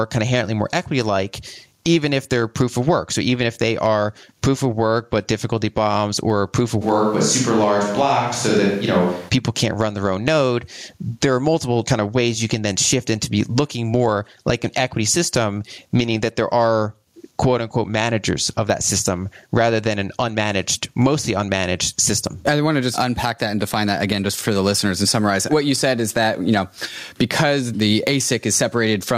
kind of inherently more equity like even if they're proof of work so even if they are proof of work but difficulty bombs or proof of work but super large blocks so that you know people can't run their own node there are multiple kind of ways you can then shift into be looking more like an equity system meaning that there are quote unquote managers of that system rather than an unmanaged, mostly unmanaged system. I want to just unpack that and define that again, just for the listeners and summarize. What you said is that, you know, because the ASIC is separated from